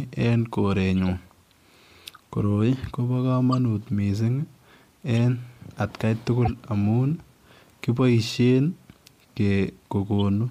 en korenyuun koroi kobaa kamanuut missing en at Kai tugul amuun kibaisheen kokonuu